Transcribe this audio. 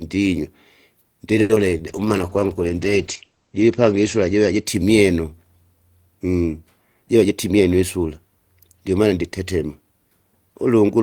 ndinywa, ndilolede umana kwangu kulindeti, jipange isura jiva jitimieno, jiva jitimieno isura, ndimaana nditetema, ulungu